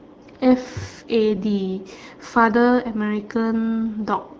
F A D father american dog